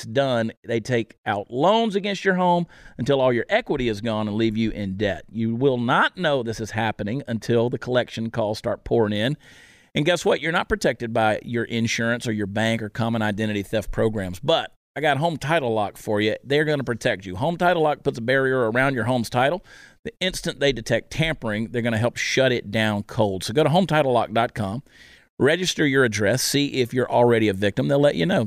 done. They take out loans against your home until all your equity is gone and leave you in debt. You will not know this is happening until the collection calls start pouring in and guess what? You're not protected by your insurance or your bank or common identity theft programs. But I got Home Title Lock for you. They're going to protect you. Home Title Lock puts a barrier around your home's title. The instant they detect tampering, they're going to help shut it down cold. So go to hometitlelock.com, register your address, see if you're already a victim. They'll let you know.